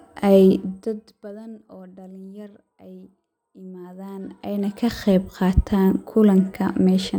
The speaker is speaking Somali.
aay dad badan oo dalin yar aay imaadan aayna ka qeyb qaatan kulanka meeshan